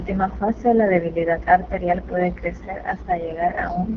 última fase, la debilidad arterial puede crecer hasta llegar a un